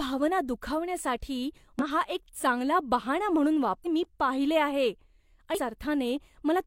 भावना दुखावण्यासाठी हा एक चांगला बहाणा म्हणून वापरला मी पाहिले आहे आणि अर्थाने मला